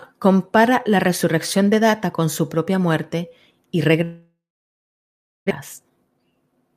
compara la "resurrección" de Data con su propia muerte y regreso atrás.